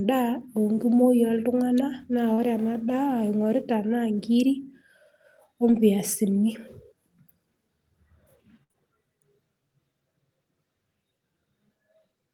endaa tengumuyu oo tunganak naa ore enadaa aingorita naa ingiri ombiasini.